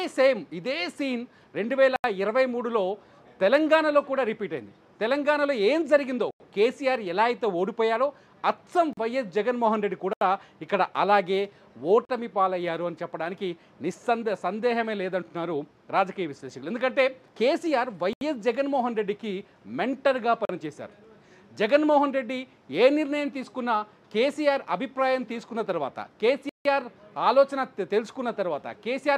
same ఇదే scene రెండు వేల ఇరవై మూడులో తెలంగాణలో కూడా రిపీట్ అయింది తెలంగాణలో ఏం జరిగిందో కేసీఆర్ ఎలా అయితే ఓడిపోయారో అచ్చం వైఎస్ జగన్మోహన్ రెడ్డి కూడా ఇక్కడ అలాగే ఓటమి పాలయ్యారు అని చెప్పడానికి నిస్సందే సందేహమే లేదంటున్నారు రాజకీయ విశ్లేషకులు ఎందుకంటే కేసీఆర్ వైఎస్ జగన్మోహన్ రెడ్డికి మెంటర్గా పనిచేశారు జగన్మోహన్ రెడ్డి ఏ నిర్ణయం తీసుకున్నా కేసీఆర్ అభిప్రాయం తీసుకున్న తర్వాత కేసీఆర్ ఆలోచన తెలుసుకున్న తర్వాత కేసీఆర్